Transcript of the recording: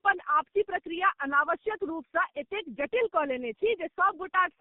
अपन आपसी प्रक्रिया अनावश्यक रूपसँ एतेक जटिल कऽ लेने छी जे सभगोटाक